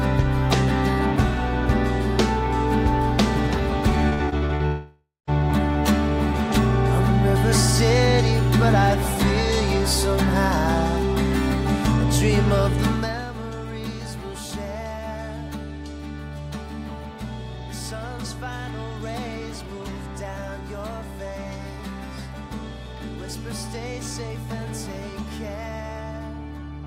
but I feel you somehow. I dream of the memories we'll share. The sun's final rays move down your face. Whisper, stay safe and take care.